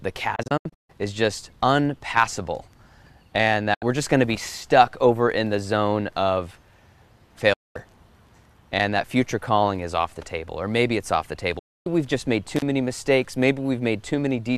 the chasm is just unpassable and that we're just going to be stuck over in the zone of failure and that future calling is off the table or maybe it's off the table we've just made too many mistakes maybe we've made too many